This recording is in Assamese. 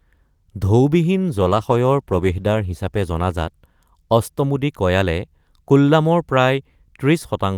ঢৌ বিহীন জলাশয়ৰ প্ৰৱেশদ্বাৰ হিচাপে জনাজাত অষ্টমুদি কয়ালে কোল্লামৰ প্ৰায় ৩০ শতাংশ